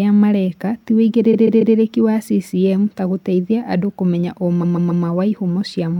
mareka, ti ũigĩrĩrĩki wa CCM ta gũteithia andũ kũmenya ũma wa ihumo cia